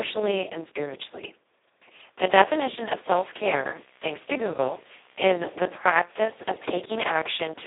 socially, and spiritually. The definition of self care, thanks to Google, is the practice of taking action to